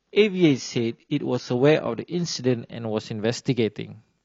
A V A said it was aware of the incident and was investigating